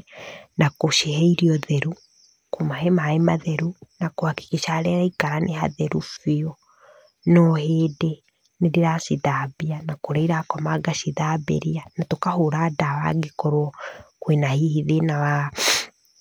na kũcihe irio theru, kũmahe maĩ matheru na kũhakikica harĩa ĩraikara nĩ hatheru biũ no hĩndĩ nĩ ndĩracithambia na kũrĩa irakoma ngacithambĩria na tũkahũra ndawa angĩkorwo kwĩna hihi thĩna wa,